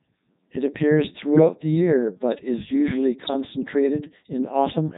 It appears throughout the year but is usually concentrated in autumn